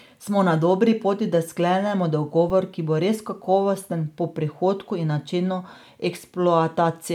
Smo na dobri poti, da sklenemo dogovor, ki bo res kakovosten po prihodku in načinu eksploatacije.